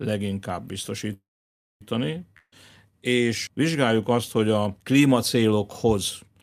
leginkább biztosítani, és vizsgáljuk azt, hogy a klímacélokhoz,